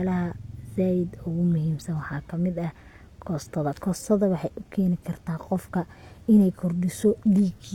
yakaha zaaid ogu muhiimsan waxa kamid eh kostada, kostada waxay ukeeni kartaa qofka inay kordiso dhigiisa,